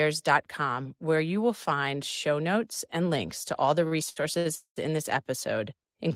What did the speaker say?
gobeyondbarriers.com where you will find show notes and links to all the resources in this episode,